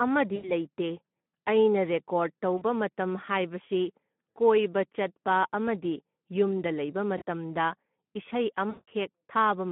ꯑꯃꯗꯤ ꯂꯩꯇꯦ, ꯑꯩꯅ ꯔꯦꯀꯣꯔꯗ ꯇꯧꯕ ꯃꯇꯝ ꯍꯥꯏꯕꯁꯤ ꯀꯣꯏꯕ ꯆꯠꯄ ꯑꯃꯗꯤ ꯌꯨꯝꯗ ꯂꯩꯕ ꯃꯇꯝꯗ ꯏꯁꯩ ꯑꯃ ꯍꯦꯛ ꯊꯥꯕ